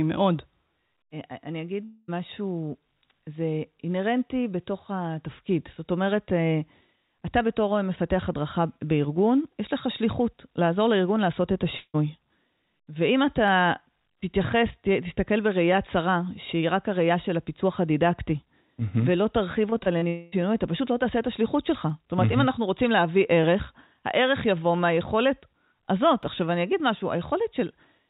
מאוד. אה, אה, אני אגיד משהו, זה אינהרנטי בתוך התפקיד. זאת אומרת, אתה בתור מפתח הדרכה בארגון, יש לך שליחות לעזור לארגון לעשות את השינוי. ואם אתה תתייחס, תסתכל בראייה צרה, שהיא רק הראייה של הפיצוח הדידקטי, mm-hmm. ולא תרחיב אותה לניהול השינוי, אתה פשוט לא תעשה את השליחות שלך. זאת אומרת, mm-hmm. אם אנחנו רוצים להביא ערך, הערך יבוא מהיכולת הזאת. עכשיו, אני אגיד משהו, היכולת של